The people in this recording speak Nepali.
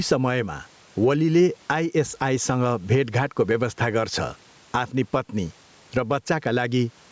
समयमा, वलीले आइएसआइसँग भेटघाटको व्यवस्था गर्छ, आफ्नी पत्नी र बच्चाका लागि